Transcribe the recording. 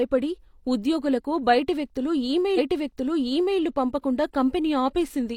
భయపడి ఉద్యోగులకు బయటి వ్యక్తులు ఇమెయిల్లు పంపకుండా కంపెనీ ఆపేసింది.